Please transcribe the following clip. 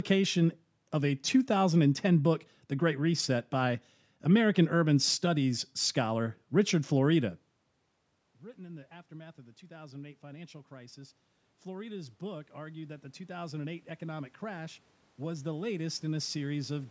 publication of a 2010 book, The Great Reset, by American Urban Studies scholar Richard Florida. Written in the aftermath of the 2008 financial crisis, Florida's book argued that the 2008 economic crash was the latest in a series of